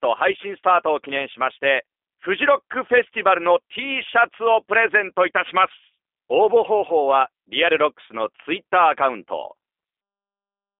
ト配信スタートを記念しましてフジロックフェスティバルの T シャツをプレゼントいたします応募方法はリアルロックスのツイッターアカウントアットリアルロ